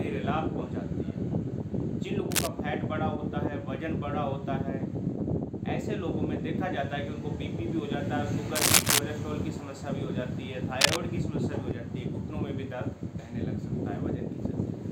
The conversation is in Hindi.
धीरे लाभ पहुंचाती है जिन लोगों का फैट बड़ा होता है वजन बड़ा होता है ऐसे लोगों में देखा जाता है कि उनको बीपी भी हो जाता है शुगर भी कोलेस्ट्रॉल की समस्या भी हो जाती है थायराइड की समस्या भी हो जाती है घुटनों में भी दर्द रहने लग सकता है वजन की